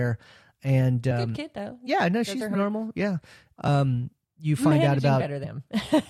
and um, good kid though. Yeah, no, Does she's yeah, normal. Yeah, um, you find Managing out about better than him.